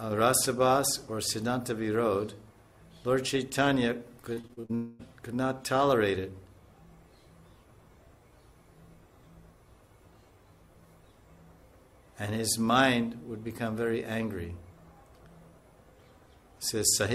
a Rasabas or Siddhanta Virod, Lord Chaitanya could, would could not tolerate it and his mind would become very angry. He says